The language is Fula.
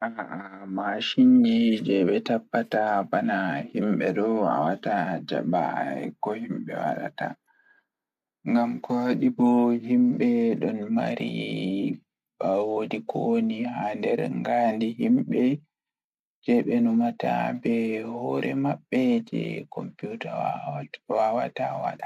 Hay eynude fow, artifisiali intelligeensi o waawi ruttude e maɓɓe nder hol no joɗi. Kono, ko ɓe waɗi kooɗaɗe, ɓe andi e ngaskuɗe ceɗɗi ɗee, artifisiali intelligeensi ko njaati dow rewirde e maɓɓe ko fiilde njaltuɗo. Wata,